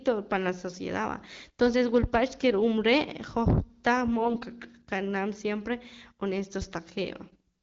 pan la sociedad va tonces wul pach ke ru'uum re' hoj tahmood qaq' qanam siempre honestos taqee' va